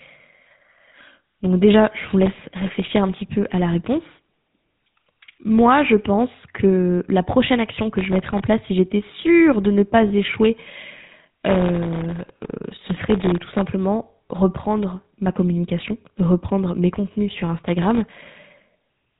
donc déjà, je vous laisse réfléchir un petit peu à la réponse. Moi, je pense que la prochaine action que je mettrais en place, si j'étais sûre de ne pas échouer, euh, ce serait de tout simplement reprendre ma communication, reprendre mes contenus sur Instagram.